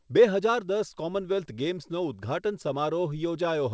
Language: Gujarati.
બે હજાર દસ કોમનવેલ્થ ગેમ્સનો ઉદ્ઘાટન સમારોહ યોજાયો